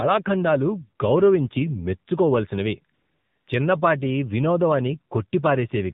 కళాఖండాలు గౌరవించి, మెచ్చుకోవలసినవి, చిన్నపాటి వినోదం అని కొట్టి పారేసేవి